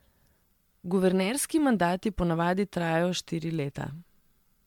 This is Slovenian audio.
Guvernerski mandati ponavadi trajajo štiri leta.